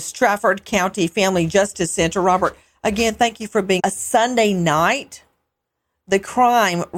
Strafford County Family Justice Center. Robert, again, thank you for being a Sunday night, the crime